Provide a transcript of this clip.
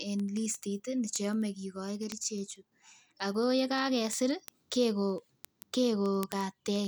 en listit ih cheyome kikoi kerichek chu ako yekakesir ih keko keko